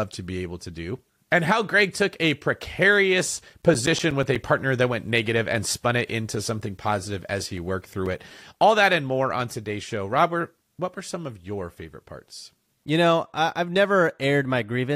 to be able to do and how Greg took a precarious position with a partner that went negative and spun it into something positive as he worked through it. All that and more on today's show. Robert, what were some of your favorite parts? You know, I- have never aired my grievance